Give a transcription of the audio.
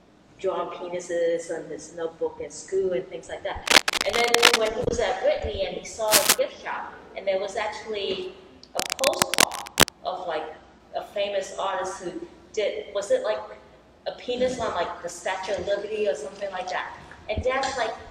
drawing penises on his notebook in school and things like that. And then when he was at Whitney and he saw a gift shop, and there was actually a postcard of like famous artist who did, was it like a penis on like the Statue of Liberty or something like that? And dad's like,